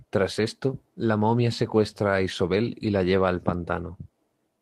Tras esto, la momia secuestra a Isobel y la lleva al pantano.